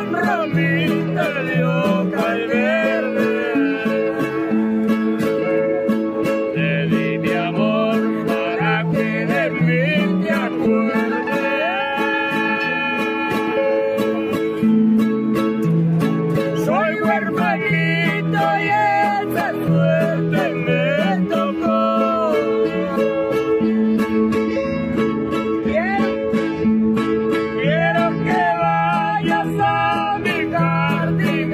Dale.